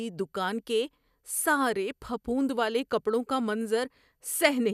دکان کے سارے پھپھوند والے کپڑوں کا منظر سہہ